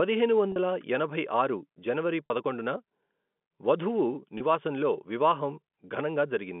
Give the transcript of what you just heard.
పదిహేను వందల ఎనభై ఆరు జనవరి పదకొండున వధువు నివాసంలో వివాహం ఘనంగా జరిగింది.